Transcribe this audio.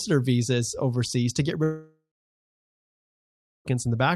visitor visas overseas to get rid applicants in the